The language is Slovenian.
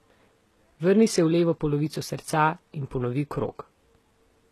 Vrni se v levo polovico srca in ponovi krog.